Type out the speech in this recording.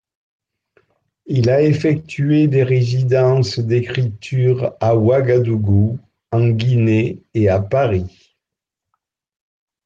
Il a effectué des résidences d'écritures à Ouagadougou, en Guinée et à Paris.